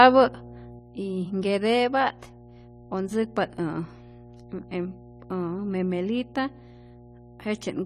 y nkete'pa't o ntzäkpa't ä ä äj memelita jejtzye't